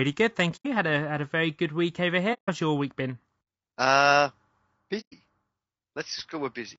good, thank you. Had a had a very good week over here. How's your week been? Uh, busy. Let's go with busy.